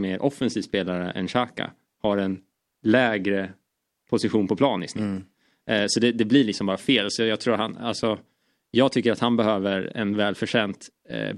mer offensiv spelare än Xhaka har en lägre position på plan i snitt. Mm. Eh, så det, det, blir liksom bara fel. Så jag tror han, alltså jag tycker att han behöver en välförtjänt eh,